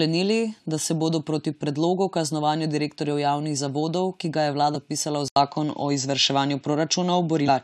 sklenili, da se bodo proti predlogu o kaznovanju direktorjev javnih zavodov, ki ga je vlada zapisala v zakon o izvrševanju proračunov, borili drugače.